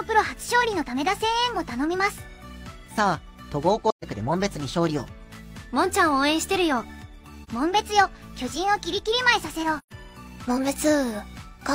プロ初勝利のためだ声援も頼みますさあ都合攻略で門別に勝利をモンちゃん応援してるよ門別よ巨人をキリキリ前いさせろ門別頑